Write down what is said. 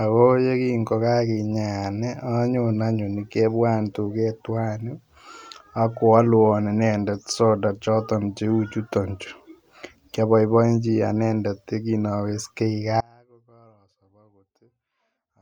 agoo yegingogaginyaan iih anyoon anyun kebwaan tuget twaan iih inendet soda choton cheuchuton chu, kyoboiboenji anendet kinowesgeii gaa